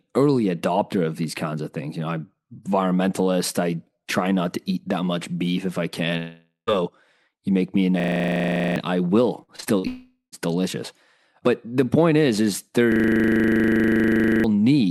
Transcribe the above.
early adopter of these kinds of things. You know, I'm environmentalist. I try not to eat that much beef if I can. Although you make me a nice I will still it's delicious. But the point is, is there's need